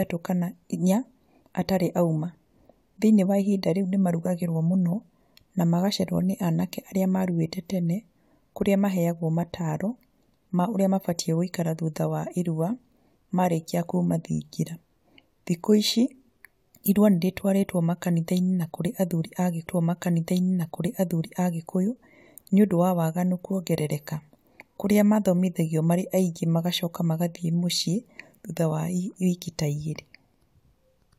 ithatũ kana inya atarĩ auma. Thĩiniĩ wa ihinda rĩu nĩ marugagĩrwo mũno na magacererwo nĩ anake arĩa maruĩte tene, kũrĩa maheagwo mataaro ma ũrĩa mabatiĩ gũikara thutha wa irua marĩkia kuuma thingira. Thikũ ici, irua nĩrĩtwarĩtwo makanitha-inĩ na kũrĩ athuri agĩkũyũ, nĩ ũndũ wa waganu kwongerereka, kũrĩa mathomithagio marĩ aingĩ magacoka magathiĩ mũciĩ thutha wa wiki ta igĩrĩ.